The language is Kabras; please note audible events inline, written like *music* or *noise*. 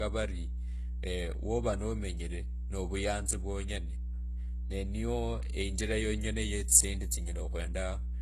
vari *hesitation* ova nomenyile novuyanzi vyonyene na niyo na niyo einjira yenyene yetsisendi tsinyela khwenda